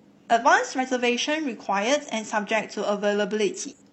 advanced reservation required and subject to availability